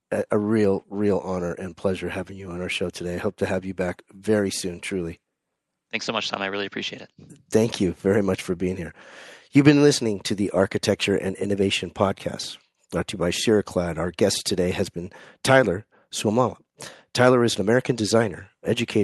a real, real honor and pleasure having you on our show today. I hope to have you back very soon, truly. Thanks so much, Tom. I really appreciate it. Thank you very much for being here. You've been listening to the Architecture and Innovation Podcast, brought to you by Ceraclad. Our guest today has been Tyler Suomala. Tyler is an American designer, educator,